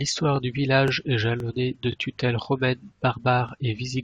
L'histoire du village est jalonnée de tutelles romaines, barbares et